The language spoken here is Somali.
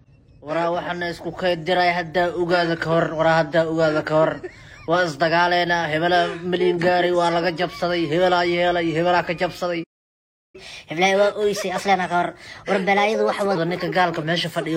waraa waxaana isku kaydiray haddaa ogaada ka hor waraa haddaa ogaada ka hor waa isdagaaleenaa hebelaa malyin gaaray waa laga jabsaday hebelaa yeelay hebelaa ka jabsaday heblaay waa oysay asleenaa ka war balaayadu waxa wada ninka gaalka meesha fadhiya